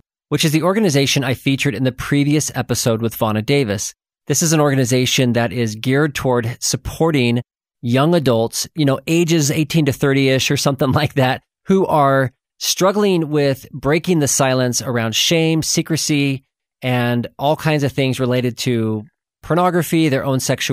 which is the organization I featured in the previous episode with Vonna Davis. This is an organization that is geared toward supporting young adults, you know, ages 18 to 30 ish or something like that, who are struggling with breaking the silence around shame, secrecy, and all kinds of things related to pornography, their own